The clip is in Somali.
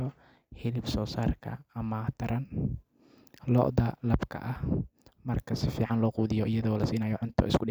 hilib soosaarka, ama taran. Lo’da labka ah marka si fiican loo quudiyo iyadoo la siinayo cunto isku